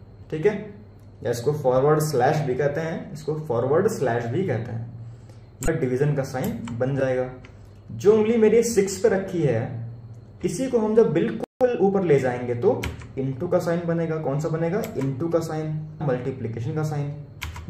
ठीक है या इसको फॉरवर्ड स्लैश भी कहते हैं इसको फॉरवर्ड स्लैश भी कहते हैं डिवीजन का साइन बन जाएगा जो उंगली मेरी सिक्स पे रखी है इसी को हम जब बिल्कुल ऊपर ले जाएंगे तो इंटू का साइन बनेगा कौन सा बनेगा इंटू का साइन मल्टीप्लीकेशन का साइन